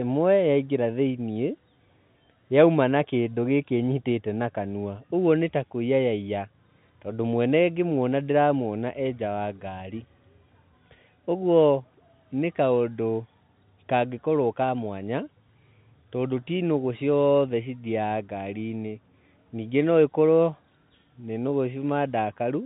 ĩmwe yaingĩra thĩiniĩ yauma na kĩndũ gĩĩki ĩnyitĩte na kanua, ũguo nĩ ta kũiya yaiya, tondũ mwene ngĩmuona ndĩramuona arĩ nja wa ngari, ũguo nĩ kaũndũ kangĩkorwo ka mwanya tondũ tĩ nũgũ ciothe cithiaga ngari-inĩ. Ningĩ no ĩkorwo nĩ nũgũ ciuma ndakaru